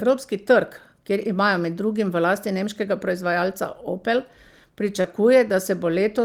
evropski trg, kjer imajo med drugim v lasti nemškega proizvajalca Opel, pričakuje, da se bo letos